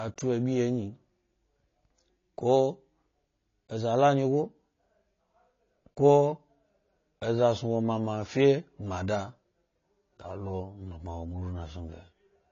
tu ebi ye nyi, ko eza la nyigo, ko eza snu wo mama fe gbmaada, he lo he bma wo gbmada snu.